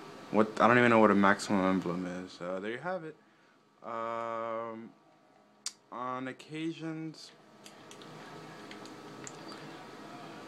What I don't even know what a maximum emblem is. Uh, there you have it. Um, on occasions,